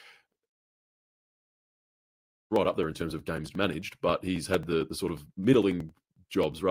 right up there in terms of games managed, but he's had the the sort of middling jobs rather